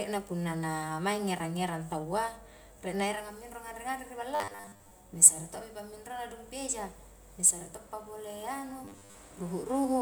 riekna punna na maeng ngerang ngerang tau a riek na erang minro nganre nganre ri balla na, ni sare to'mi pamminrona dumii eja, ni sare toppa pole anu ruhu-ruhu,